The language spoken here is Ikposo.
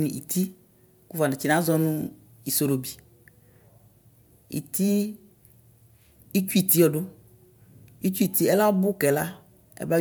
nʋ iti kʋwʋfɔtsi nazɔ nʋ isorobi iti itsʋiti ɔdʋ itsʋiti ɛlɔ abʋ kɛla ɛbayɔ